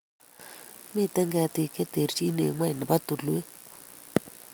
Mitei ketik che terchin eng ngwony nebo tulwet